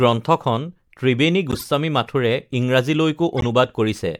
গ্ৰন্থখন ত্ৰিবেণী গোস্বামী মাথুৰে ইংৰাজীলৈকো অনুবাদ কৰিছে